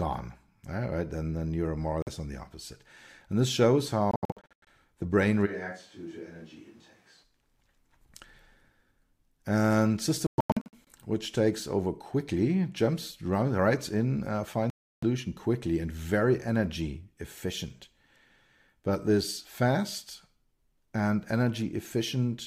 gone. All right. And then you're more or less on the opposite. And this shows how the brain reacts to, to energy intakes. And system one, which takes over quickly, jumps right in, uh, finds solution quickly and very energy efficient. But this fast and energy efficient